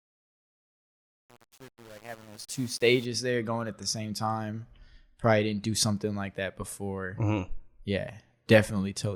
Yeah, that was that was like hella trippy, like having those two stages there going at the same time. Probably didn't do something like that before. Mm-hmm. Yeah, definitely totally